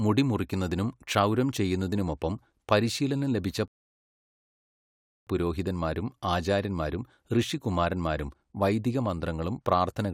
മുടി മുറിക്കുന്നതിനും ക്ഷൗരം ചെയ്യുന്നതിനുമൊപ്പം, പരിശീലനം ലഭിച്ച പുരോഹിതന്മാരും ആചാര്യന്മാരും ഋഷികുമാരന്മാരും വൈദിക മന്ത്രങ്ങളും പ്രാർത്ഥനകളും